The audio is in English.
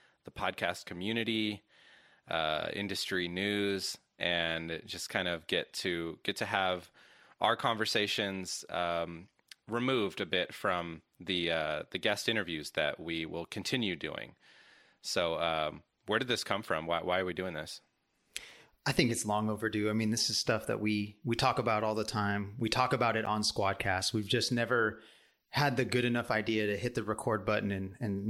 the podcast community, uh, industry news, and just kind of get to get to have our conversations um, removed a bit from the uh, the guest interviews that we will continue doing. So, um, where did this come from? Why, why are we doing this? I think it's long overdue. I mean, this is stuff that we we talk about all the time. We talk about it on Squadcast. We've just never had the good enough idea to hit the record button and, and